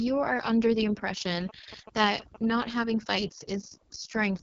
you are under the impression that not having fights is strength